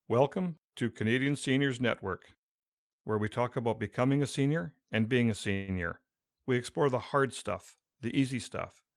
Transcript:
Welcome to Canadian Seniors Network, where we talk about becoming a senior and being a senior. We explore the hard stuff, the easy stuff,